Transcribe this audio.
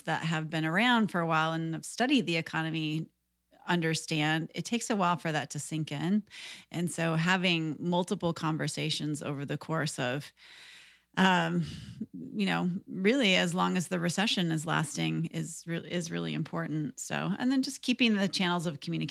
that have been around for a while and have studied the economy understand it takes a while for that to sink in and so having multiple conversations over the course of um, you know, really as long as the recession is lasting is is really important. So, and then just keeping the channels of